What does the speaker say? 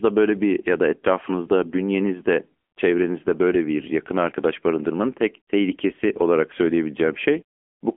böyle bir ya da etrafınızda, bünyenizde, çevrenizde böyle bir yakın arkadaş barındırmanın tek tehlikesi olarak söyleyebileceğim şey bu